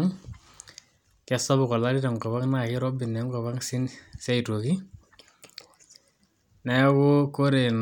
esapuk enchan tekop ang aitoki neaku ore